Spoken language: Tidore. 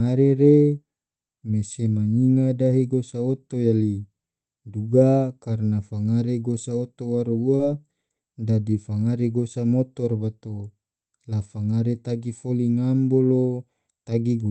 Fangare re me sema nyinga dahe oto yali, duga karana fangare gosa oto waro ua dadi fangare gosa motot bato, la fangare tagi foli ngam bolo tagi